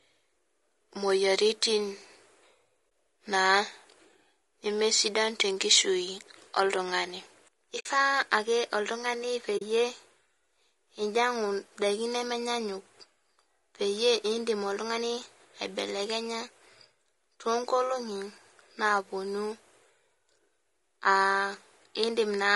imoyiaritin na nemesidan tenkishui oltungani ifaa ake oltungani pinyangu ndakini nemenyanyuk pindim aibelekenya tonkolongi naaponu aa indim naa